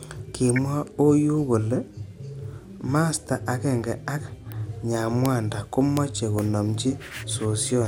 Kimwa Oyu kole masta akenge ak Nyamwanda komeche konimchi sosion